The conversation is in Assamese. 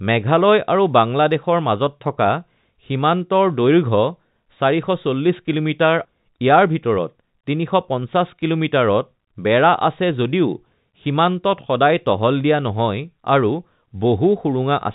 মেঘালয় আৰু বাংলাদেশৰ মাজত থকা সীমান্তৰ দৈৰ্ঘ্য ৪৪০ কিলোমিটাৰ, ইয়াৰ ভিতৰত ৩৫০ কিলোমিটাৰত বেৰা আছে যদিও সীমান্তত সদায় টহল দিয়া নহয় আৰু বহু সুৰঙা